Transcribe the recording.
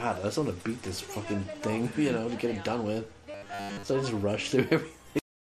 god, I just want to beat this fucking thing, you know, to get it done with. So I just rush through everything,